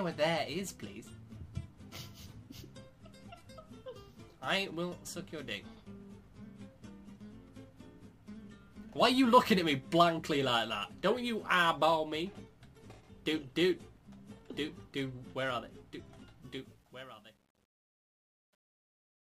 know where there is, please. I will suck your dick. Why are you looking at me blankly like that? Don't you eyeball me? Dude, dude, dude, dude, where are they? Dude, dude, where are they? The,